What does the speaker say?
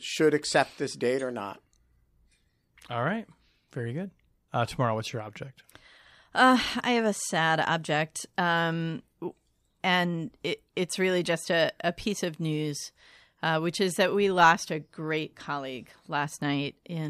should accept this date or not. All right, very good. Uh, tomorrow, what's your object? Uh, I have a sad object, um, and it, it's really just a, a piece of news. which is that we lost a great colleague last night in